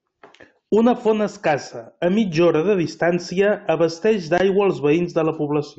Una font escassa, a mitja hora de distància, abasteix d'aigua els veïns de la població.